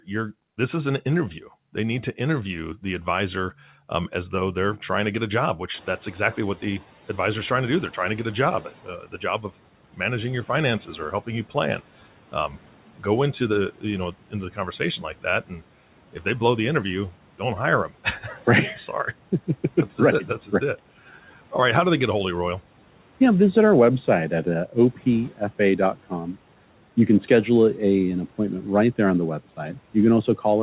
you're this is an interview. They need to interview the advisor um, as though they're trying to get a job, which that's exactly what the advisor is trying to do. They're trying to get a job, uh, the job of managing your finances or helping you plan. Um, go into the you know into the conversation like that, and if they blow the interview, don't hire him. Right. Sorry. That's just right. it. That's just right. it. All right. How do they get a hold of Royal? Yeah, visit our website at uh, opfa.com. You can schedule a, an appointment right there on the website. You can also call